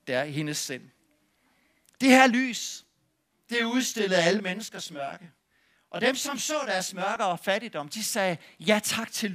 der, hendes sind. Det her lys, det udstillede alle menneskers mørke. Og dem, som så deres mørke og fattigdom, de sagde ja tak til